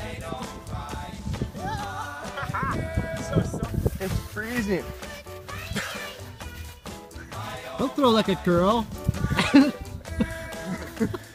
it's freezing. Don't throw like a girl.